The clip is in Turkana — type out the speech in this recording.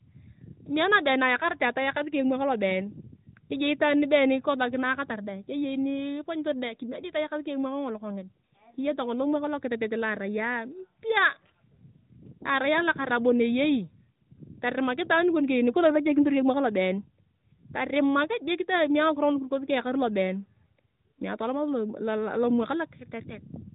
kime nabeen ayakarete toyakasi ka emwak lobeen keyei itaan nibeen ikosakinakatar deng keyei nikipanyutor deng kime jik toekasi ka emak ngolo jik kiya tokona lomwak lokotetet loa arai mpya loarai alakara bon eyei torimak itaan kon keyei nibeen isechakinitor iyong emak lobeen torimak jiik kimengakiro nguna kirukosi ka ekaru lobeen kime atolomasi lomwak lokitetet.